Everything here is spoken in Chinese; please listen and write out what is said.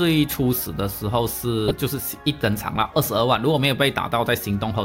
最初始的时候是就是一登场了二十二万，如果没有被打到，在行动后